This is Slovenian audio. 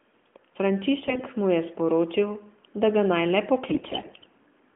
Frančišek mu je sporočil, da ga naj le pokliče.